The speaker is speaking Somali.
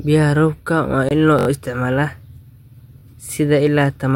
Biyaha roobka waa in loo isticmaalaa sida il tamar